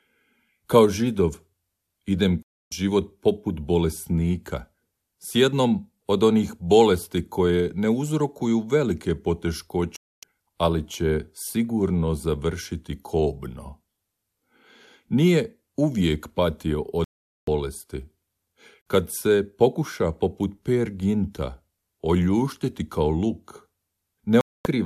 Kao židov idem život poput bolesnika, s jednom od onih bolesti koje ne uzrokuju velike poteškoće, ali će sigurno završiti kobno. Nije uvijek patio od bolesti. Kad se pokuša poput perginta oljuštiti kao luk, ne otkriva